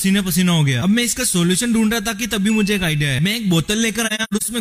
पसीना पसीना हो गया अब मैं इसका सोल्यूशन ढूंढ रहा था कि तभी मुझे एक आइडिया है मैं एक बोतल लेकर आया और उसमें